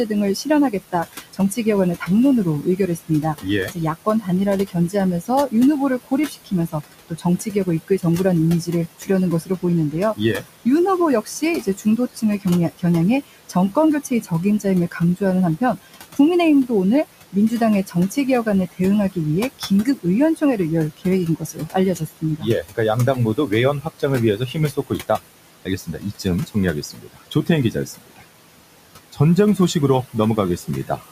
등을 실현하겠다 정치개혁안을 당론으로 의결했습니다. 예. 이제 야권 단일화를 견제하면서 윤 후보를 고립시키면서 또 정치개혁을 이끌 정부란 이미지를 주려는 것으로 보이는데요. 예. 윤 후보 역시 이제 중도층을 겨냥해 정권 교체의 적임자임을 강조하는 한편 국민의힘도 오늘 민주당의 정치 정치개혁 안에 대응하기 위해 긴급 의원총회를 열 계획인 것으로 알려졌습니다. 예, 그러니까 양당 모두 외연 확장을 위해서 힘을 쏟고 있다. 알겠습니다. 이쯤 정리하겠습니다. 조태인 기자였습니다. 전쟁 소식으로 넘어가겠습니다.